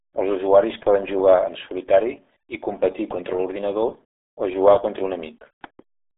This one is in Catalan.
Els usuaris poden jugar en solitari i competir contra l'ordinador o jugar contra un amic.